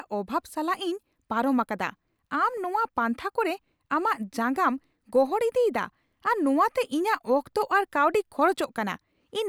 ᱚᱵᱷᱟᱵ ᱥᱟᱞᱟᱜ ᱤᱧ ᱯᱟᱨᱚᱢ ᱟᱠᱟᱫᱟ, ᱟᱢ ᱱᱚᱶᱟ ᱯᱟᱱᱛᱷᱟ ᱠᱚᱨᱮ ᱟᱢᱟᱜ ᱡᱟᱸᱜᱟᱢ ᱜᱚᱦᱚᱲ ᱤᱫᱤᱭᱮᱫᱟ ᱟᱨ ᱱᱚᱣᱟᱛᱮ ᱤᱧᱟᱹᱜ ᱚᱠᱛᱚ ᱟᱨ ᱠᱟᱹᱣᱰᱤ ᱠᱷᱚᱨᱚᱪᱚᱜ ᱠᱟᱱᱟ; ᱤᱧ